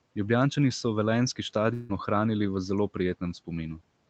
Ljubljančani so velenjski štadion ohranili v zelo prijetnem spominu.